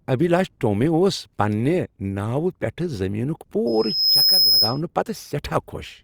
Abhilash Tommy اوس پننِہ ناوِ پیٹھ زمینک پورٕ چکر لگاونہٕ پتہٕ سیٹھاہ خوش۔